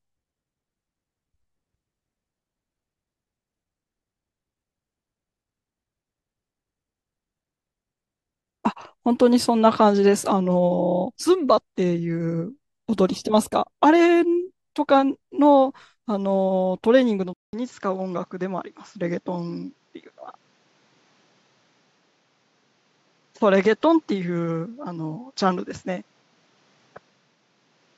あ、本当にそんな感じです。あの、ズンバっていう踊りしてますかあれとかの、あの、トレーニングの時に使う音楽でもあります。レゲトンっていうのは。そう、レゲトンっていう、あの、ジャンルですね。